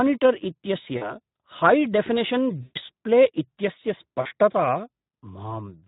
monitor इत्यस्य है definition display इत्यस्य स्पष्टता मां